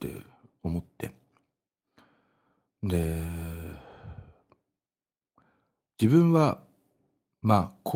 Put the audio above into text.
思ってで自分はまあ高